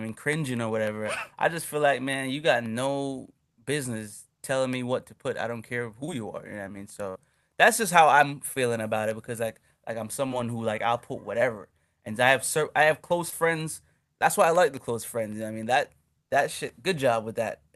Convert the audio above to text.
mean, cringing or whatever. I just feel like, man, you got no business telling me what to put. I don't care who you are. You know what I mean? So that's just how I'm feeling about it because like like I'm someone who like I'll put whatever, and I have ser- I have close friends. That's why I like the close friends. You know what I mean? That that shit. Good job with that